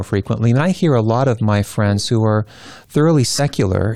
frequently. And I hear a lot of my friends who are thoroughly secular